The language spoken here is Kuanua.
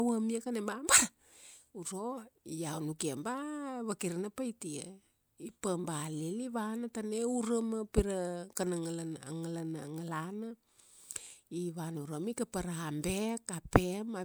am ia ka ba abara. Uro, iau nukia ba, vakir na paitia. I pa balil i vana tana urama pira kana ngalana, a ngalana, ngalana. I vana urama i kapa ra bek, a pem a